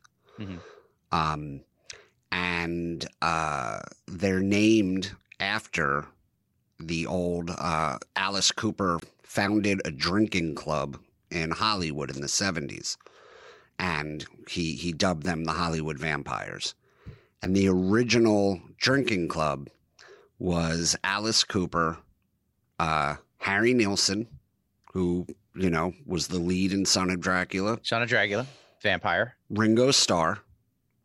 Mm-hmm. Um, and uh, they're named after the old uh, Alice Cooper founded a drinking club in Hollywood in the 70s. And he, he dubbed them the Hollywood Vampires. And the original drinking club was Alice Cooper, uh, Harry Nilsson, who, you know, was the lead in Son of Dracula. Son of Dracula, vampire. Ringo Starr,